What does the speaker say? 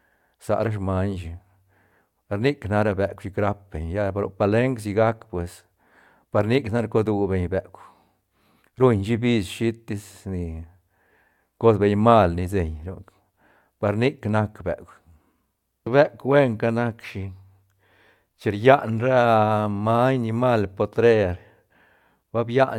Sa ra smaiñ shi par nic nac ra beuk chic rap beñ lla ro palenk sigac pues par nic nac rcuadu beñ beuk ruñ shi bis shitis ni cos beñ mal ni señ roc par nic nac beuk- beuk huenca nac shi chin rian ra maiñ nimal potrer ba bian